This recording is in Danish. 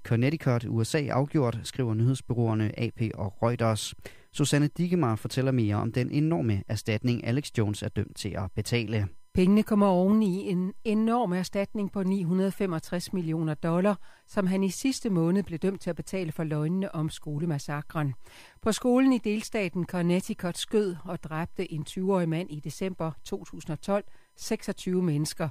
Connecticut, USA afgjort, skriver nyhedsbyråerne AP og Reuters. Susanne Digemar fortæller mere om den enorme erstatning, Alex Jones er dømt til at betale. Pengene kommer oven i en enorm erstatning på 965 millioner dollar, som han i sidste måned blev dømt til at betale for løgnene om skolemassakren. På skolen i delstaten Connecticut skød og dræbte en 20-årig mand i december 2012 26 mennesker.